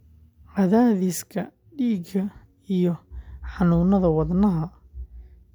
cadaadiska dhiigga, iyo xanuunada wadnaha;